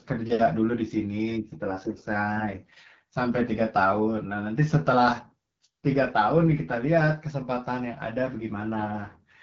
kerja dulu di sini setelah selesai sampai tiga tahun. Nah, nanti setelah tiga tahun nih kita lihat kesempatan yang ada bagaimana.